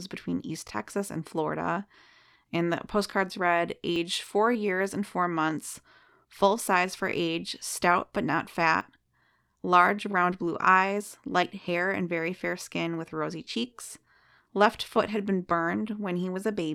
between East Texas and Florida. And the postcards read age four years and four months, full size for age, stout but not fat, large round blue eyes, light hair, and very fair skin with rosy cheeks. Left foot had been burned when he was a baby